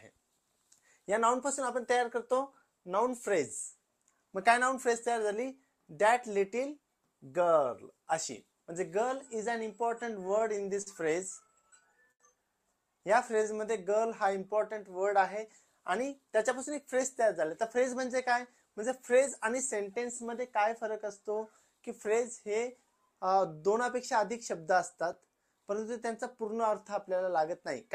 या नाऊनपासून आपण तयार करतो नाऊन फ्रेज मग काय नाऊन फ्रेज तयार झाली दॅट लिटिल गर्ल अशी म्हणजे girl is an important word in this phrase या फ्रेजमध्ये गर्ल हा इम्पॉर्टंट वर्ड आहे आणि त्याच्यापासून एक फ्रेज तयार झाले तर फ्रेज म्हणजे काय म्हणजे फ्रेज आणि सेंटेन्समध्ये काय फरक असतो की फ्रेज हे दोनापेक्षा अधिक शब्द असतात परंतु त्यांचा पूर्ण अर्थ आपल्याला लागत नाही काही प्रमाणात